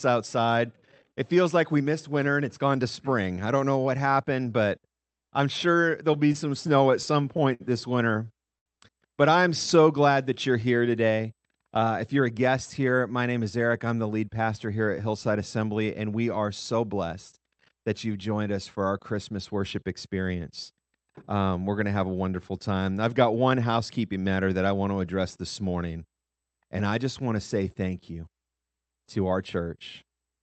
outside. It feels like we missed winter and it's gone to spring. I don't know what happened, but I'm sure there'll be some snow at some point this winter. But I'm so glad that you're here today. Uh, if you're a guest here, my name is Eric. I'm the lead pastor here at Hillside Assembly, and we are so blessed that you've joined us for our Christmas worship experience. Um, we're going to have a wonderful time. I've got one housekeeping matter that I want to address this morning. And I just want to say thank you to our church